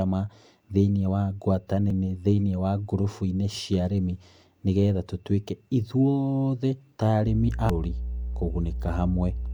thĩiniĩ wa ngwatanĩro-inĩ, thĩiniĩ wa groups cia arĩmi, nĩgetha tũtuĩke ithuothe ta arĩmi a bũrũri kũgunĩka hamwe.